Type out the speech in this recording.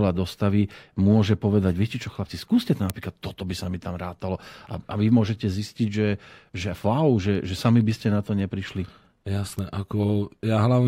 dostaví, môže povedať, viete čo chlapci, skúste to napríklad, toto by sa mi tam rátalo. A, a vy môžete zistiť, že, že wow, že, že sami by ste na to neprišli. Jasné, ako ja